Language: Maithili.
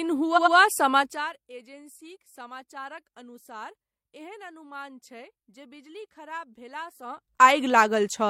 सिनहुआ समाचार एजेंसीक समाचारक अनुसार एहन अनुमान छै जे बिजली खराब भेलासँ आगि लागल छल।